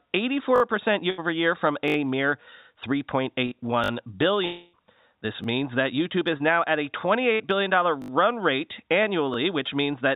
84% year over year from a mere $3.81 billion. This means that YouTube is now at a $28 billion run rate annually, which means that